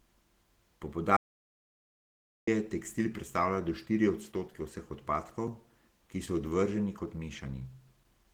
Po podatkih tekstil predstavlja do štiri odstotke vseh odpadkov, ki so odvrženi kot mešani.